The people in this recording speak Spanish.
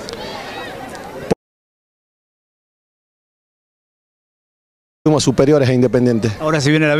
por fuimos superiores a Independiente. Ahora si viene la